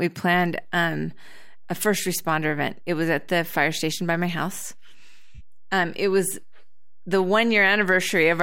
we planned um, a first responder event it was at the fire station by my house um, it was the one year anniversary of